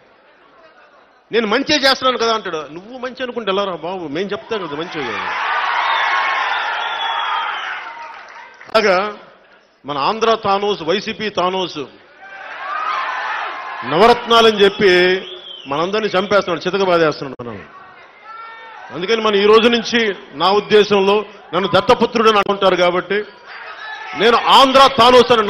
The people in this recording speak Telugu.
నేను మంచి చేస్తున్నాను కదా అంటాడు నువ్వు మంచి అనుకుంటే ఎలా బాబు మేము చెప్తాను కదా మంచి అలాగా మన ఆంధ్ర తానోస్ వైసీపీ తానోస్ నవరత్నాలని చెప్పి మనందరినీ చంపేస్తున్నాడు చితకబాదేస్తున్నాడు మనం అందుకని మనం ఈ రోజు నుంచి నా ఉద్దేశంలో నన్ను అని ఉంటారు కాబట్టి నేను ఆంధ్ర తానోస్ అని